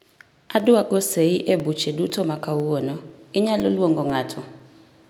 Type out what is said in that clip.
Adwa go sei e buche duto ma kawuono, inyalo luongo ng'ato?